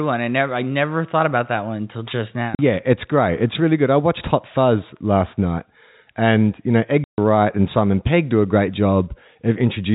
one. I never I never thought about that one until just now. Yeah, it's great. It's really good. I watched Hot Fuzz last night. And, you know, Edgar Wright and Simon Pegg do a great job of